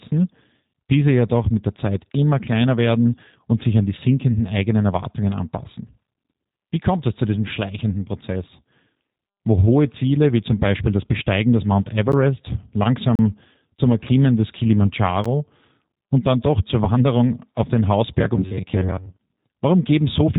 setzen, diese jedoch mit der Zeit immer kleiner werden und sich an die sinkenden eigenen Erwartungen anpassen. Wie kommt es zu diesem schleichenden Prozess? Wo hohe Ziele wie zum Beispiel das Besteigen des Mount Everest langsam zum Erklimmen des Kilimanjaro und dann doch zur Wanderung auf den Hausberg um die Ecke werden? Warum geben so